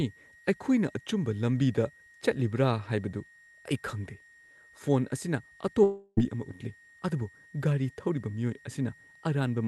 ꯑꯩꯈꯣꯏꯅ ꯑꯆꯨꯝꯕ ꯂꯝꯕꯤꯗ ꯆꯠꯂꯤꯕ꯭ꯔꯥ ꯍꯥꯏꯕꯗꯨ ꯑꯩ ꯈꯪꯗꯦ꯫ ꯐꯣꯟ ꯑꯁꯤꯅ ꯑꯇꯣꯞꯄ ꯂꯝꯕꯤ ꯑꯃ ꯎꯠꯂꯤ ꯑꯗꯨꯕꯨ ꯒꯥꯔꯤ ꯊꯧꯔꯤꯕ ꯃꯤꯑꯣꯏ ꯑꯁꯤꯅ ꯑꯔꯥꯟꯕ